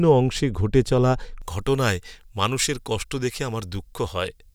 অংশে ঘটে চলা ঘটনায় মানুষের কষ্ট দেখে আমার দুঃখ হয়।